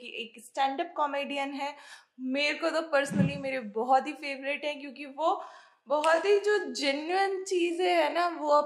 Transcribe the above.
कि एक stand up comedian है मेरे को तो पर्सनली मेरे बहुत ही फेवरेट हैं क्योंकि वो बहुत ही जो जेन्यन चीज़ें हैं ना वो